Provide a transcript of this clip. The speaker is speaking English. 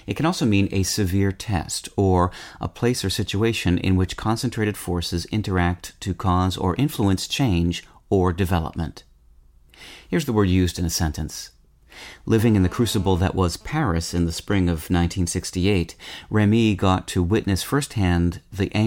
It can also mean a severe test or a place or situation in which concentrated forces interact to cause or influence change or development. Here's the word used in a sentence. Living in the crucible that was Paris in the spring of 1968, Remi got to witness firsthand the